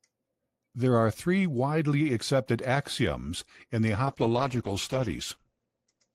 There are three widely accepted axioms in hoplological studies.